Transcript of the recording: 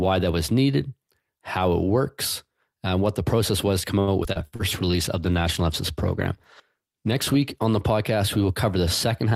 why that was needed, how it works, and what the process was to come out with that first release of the National Emphasis Program. Next week on the podcast, we will cover the second